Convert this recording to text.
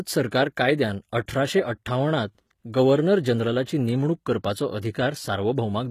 सरकार कायद्यान अठराशें अठ्ठावणांत गव्हर्नर जनरलाची नेमणूक करपाचो अधिकार सार्वभौमाक